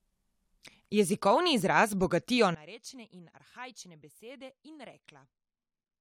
Jezikovni izraz bogatijo narečne in arhaične besede in rekla.